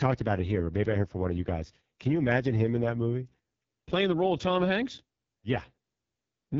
talked about it here, or maybe I heard from one of you guys. Can you imagine him in that movie? playing the role of Tom Hanks? Yeah.